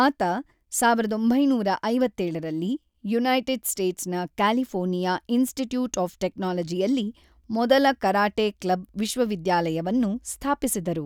ಆತ ಸಾವಿರದ ಒಂಬೈನೂರ ಐವತ್ತೇಳರಲ್ಲಿ ಯುನೈಟೆಡ್ ಸ್ಟೇಟ್ಸ್‌ನ ಕ್ಯಾಲಿಫೋರ್ನಿಯಾ ಇನ್ಸ್ಟಿಟ್ಯೂಟ್ ಆಫ್ ಟೆಕ್ನಾಲಜಿಯಲ್ಲಿ ಮೊದಲ ಕರಾಟೆ ಕ್ಲಬ್ ವಿಶ್ವವಿದ್ಯಾಲಯವನ್ನು ಸ್ಥಾಪಿಸಿದರು.